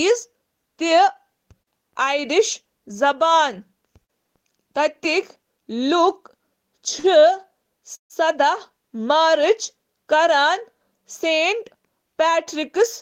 Irish ثقافتس